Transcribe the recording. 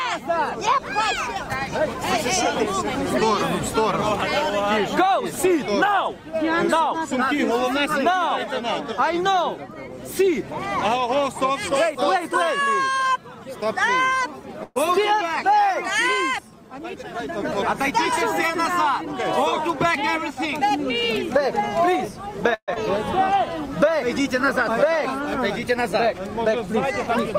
Сторону, в сторону. Go, sit, now! Now! Сумки, головне сумки. Now! I know! Sit! Ого, стоп, стоп, Wait, wait, wait! Stop, please! Step back! Отойдите все назад. All to back everything. Back, please. Back. Back. Отойдите назад. Back. Отойдите назад. Back, please.